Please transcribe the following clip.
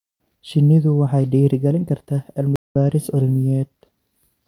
Shinnidu waxay dhiirigelin kartaa cilmi-baadhis cilmiyeed.